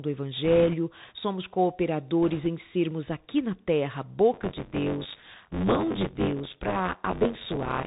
do Evangelho, somos cooperadores em sermos aqui na terra boca de Deus, mão de Deus para abençoar,